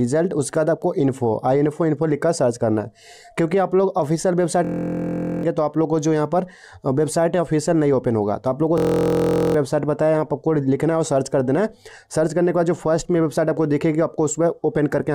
result उसके बाद आपको इन्फो आई इन्फो इन्फो लिखकर सर्च करना है क्योंकि आप लोग ऑफिशियल वेबसाइट करेंगे तो आप लोग को जो यहाँ पर वेबसाइट है ऑफिशियल नहीं ओपन होगा तो आप लोग को वेबसाइट बताया यहाँ पर आपको लिखना है और सर्च कर देना है सर्च करने के बाद जो फर्स्ट में वेबसाइट आपको देखेगी आपको उस पर ओपन करके